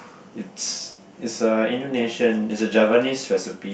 it's it's a Indonesian it's a Javanese recipe